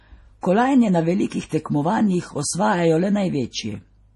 Kolajne na velikih tekmovanjih osvajajo le največji.